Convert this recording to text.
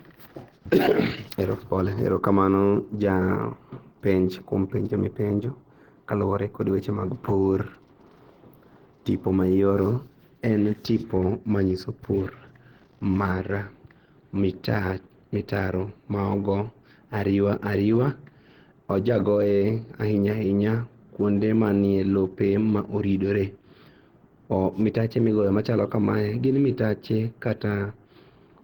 Erokamano japenj kuom penjo mipenjo kaluore kod weche mag pur. Tipo ma ioro en tipo manyiso pur mar mitaro maogo ariwa ariwa. Ojagagoye ainya ainya kuonde manie lope maoridore. Mitache migoyo machalo kamae gin mitache kata